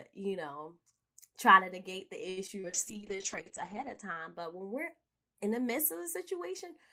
you know, try to negate the issue or see the traits ahead of time. But when we're in the midst of the situation,